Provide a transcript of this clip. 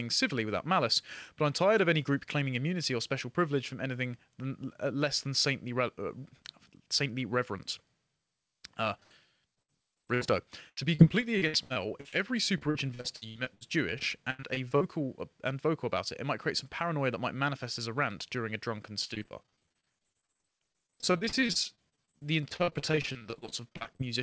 things civilly without malice, but I'm tired of any group claiming immunity or special privilege from anything than, uh, less than saintly, re- uh, saintly reverence. Uh, Bristow. To be completely against Mel, if every super rich investor you met was Jewish and a vocal uh, and vocal about it, it might create some paranoia that might manifest as a rant during a drunken stupor. So this is the interpretation that lots of black